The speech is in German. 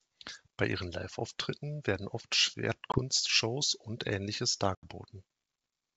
Bei ihren Live-Auftritten werden oft Schwertkunst-Shows und Ähnliches dargeboten.